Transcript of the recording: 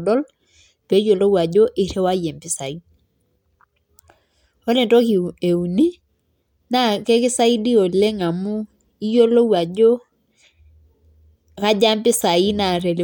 peeyiolou ajo iriwayie impisai. Ore entoki e uni naa kekisaidia oleng' amu iyiolou ajo kaja mpesai naatelekutua